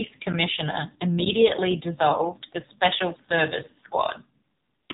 commissioner immediately dissolved the Special Service Squad.